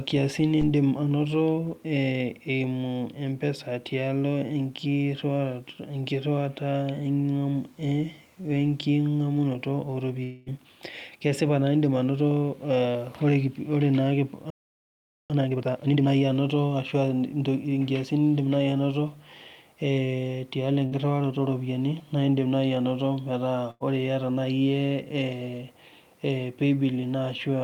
kiasin intim anoto ee eimu mpesa tialo enkiriwaroto oo enkingamunoto oropiyian. Kesipa naa idim anoto anaa inkirpita niidim naai anoto ashu aa nkiasin niidim naaji anotie tialo inkiriwato oropiyian, naa indim nai anoto metaa ore iyata naai iyie paybill ino ashu